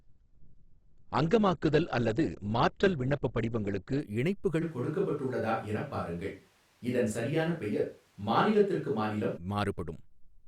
அங்கமாக்குதல் அல்லது மாற்றல் விண்ணப்பப் படிவங்களுக்கு இணைப்புகள் கொடுக்கப்பட்டுள்ளதா எனப் பாருங்கள், இதன் சரியான பெயர் மாநிலத்திற்கு மாநிலம் மாறுபடும்.